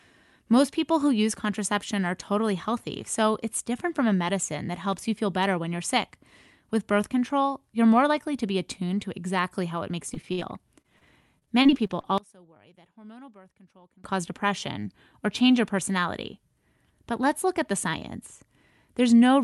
Most people who use contraception are totally healthy, so it's different from a medicine that helps you feel better when you're sick. With birth control, you're more likely to be attuned to exactly how it makes you feel. Many people also worry that hormonal birth control can cause depression or change your personality. But let's look at the science. There's no